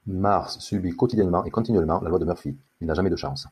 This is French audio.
Mars subit quotidiennement et continuellement la loi de Murphy: il n'a jamais de chance.